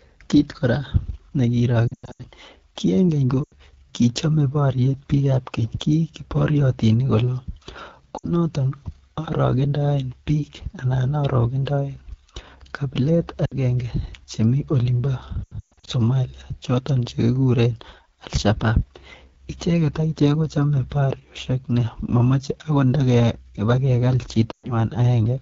kiit kora nekirogendoen, kii en keny ko kichome boryet bikab keny, kii koboryotinik oleo ko noton orogendoen biik anan orogendoen kabilet agenge chemi olimpo Somalia choton chekikuren Al shabaab, icheget akichek kochome boryosyek nia momoche inibakegal chitanywan agenge.